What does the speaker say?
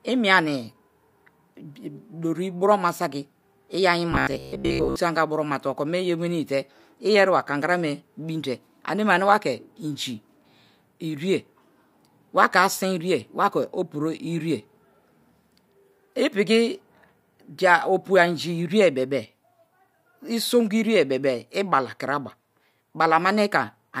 i mie-ani doriburoma saki i ayi̱nmate̱ i pikike̱ osi-anga buromate. Okome yea wenite̱-e̱, iheriba kangarame bi̱nte aneme ane wake i̱nji̱ ke̱ opu̱ro̱ ire̱ye̱. I pi̱ki̱ jai opuainji iri̱ye bebe-e, i so̱ngu iriye bebe-e i bala kiraba balame ane i ke